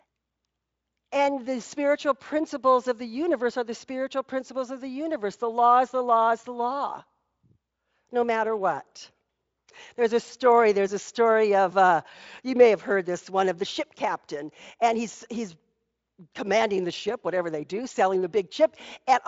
And the spiritual principles of the universe are the spiritual principles of the universe. The law is the law is the law, no matter what. There's a story. There's a story of uh, you may have heard this one of the ship captain, and he's he's commanding the ship, whatever they do, selling the big ship. And